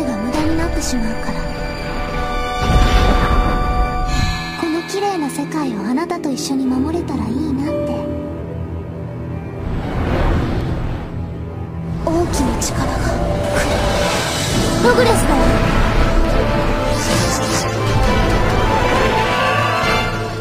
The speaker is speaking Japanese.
え生が無駄になってしまうからこの綺麗な世界をあなたと一緒に守れたらいいなってホグレスだよ